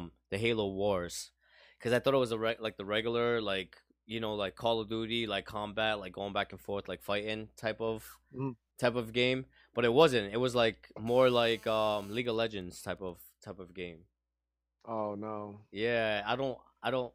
the Halo Wars cuz I thought it was a re- like the regular like you know like Call of Duty like combat like going back and forth like fighting type of mm. type of game, but it wasn't. It was like more like um, League of Legends type of type of game. Oh no. Yeah, I don't I don't